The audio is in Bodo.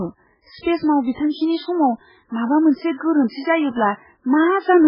स्पेस मावबिथांखिनि समाव माबा मोनसे गोरोन्थि जायोब्ला मा जानो